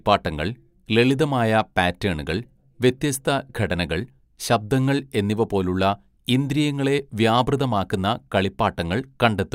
കളിപ്പാട്ടങ്ങൾ, ലളിതമായ പാറ്റേണുകൾ, വ്യത്യസ്ത ഘടനകൾ, ശബ്ദങ്ങൾ എന്നിവ പോലുള്ള ഇന്ദ്രിയങ്ങളെ വ്യാപൃതമാക്കുന്ന കളിപ്പാട്ടങ്ങൾ കണ്ടെത്തുക.